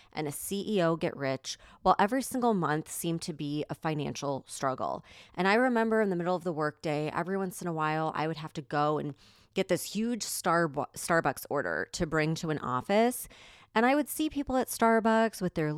and a CEO get rich, while every single month seemed to be a financial struggle. And I remember in the middle of the workday, every once in a while, I would have to go and get this huge Starbucks order to bring to an office. And I would see people at Starbucks with their